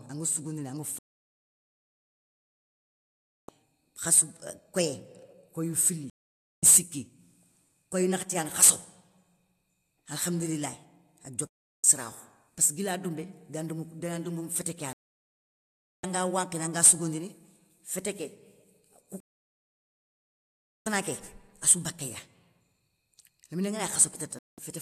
anŋa sougou ndini anŋa fayini khassou, koyé, koyou fili, siki, koyou nakhati yani khasso alkhamdourilay. adiopé sarakhou, passkeu guila doumbé, déna ndoumboukou dénandoumbou fété ké ya anga wankhini anga sougoundini. fété ké, fana ké assou bakéya, léminé ngana khasso kita tane fété